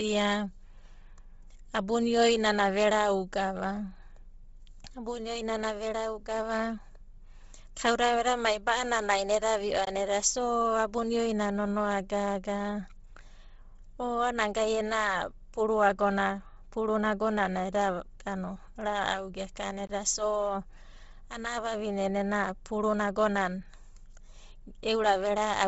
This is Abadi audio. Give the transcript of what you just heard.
abuna ioinana ve raugava, kauda edamai ba'ananai no eda vi'o a'ana eda sia o abuna ioinana nonoa gaga. O a'ana gai ena puru, puruna agonana eda ra'au gekava a'ana eda sia o a'ana a'a vavinena ena puruna agonana eurava vera'au